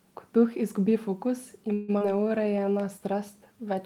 Ko duh izgubi fokus, ima neurejena strast več